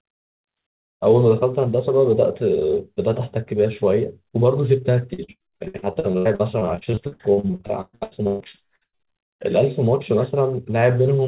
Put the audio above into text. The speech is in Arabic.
اول ما دخلت هندسه بقى بدات بدات احتك بيها شويه وبرضه سبتها كتير يعني حتى لما لعب مثلا على شيز دوت كوم بتاع 1000 ماتش ال 1000 ماتش مثلا لعب منهم